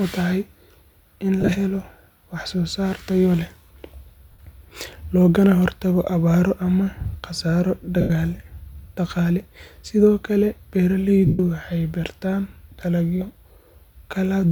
u tahay in la helo waxsoosaar tayo leh, loogana hortago abaaro ama khasaaro dhaqaale. Sidoo kale, beeraleydu waxay beertaan dalagyo kala